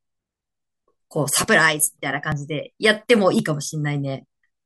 こう、サプライズみたいな感じでやってもいいかもしんないね。